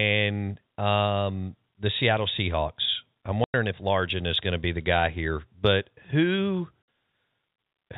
and um, the Seattle Seahawks. I'm wondering if Largent is going to be the guy here, but who